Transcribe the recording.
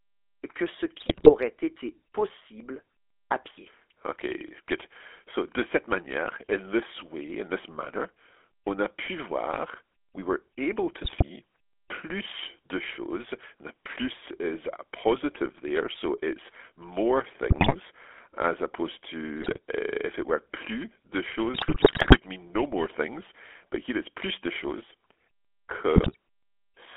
que ce qui aurait été possible à pied. Okay, good. So, de cette manière, in this way, in this manner, on a pu voir, we were able to see plus de choses. The plus is a positive there, so it's more things as opposed to eh, if it were plus de choses, which could mean no more things. But here it's plus de choses que ce